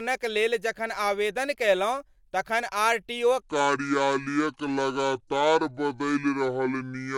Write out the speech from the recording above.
लेल जखन आवेदन कयलहुँ तखन आर. टी. ओ. कार्यालयक लगातार बदलि रहल